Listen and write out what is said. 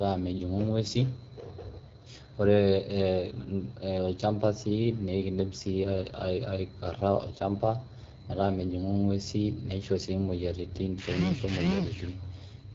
mataa mejing'u ing'uesi, ore olchamba sii nikindim sii aikarra olchamba mataa mejing'u ing'uesi neisho sii imoyiarritin,